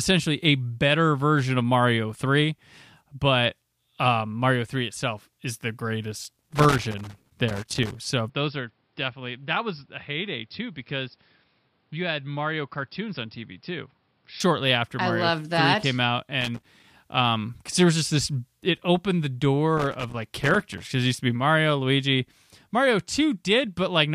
essentially a better version of Mario 3, but um, Mario 3 itself is the greatest version there too. So those are definitely that was a heyday too because you had Mario cartoons on TV too shortly after Mario I that. 3 came out and um cuz there was just this it opened the door of like characters cuz it used to be Mario, Luigi, Mario 2 did, but like no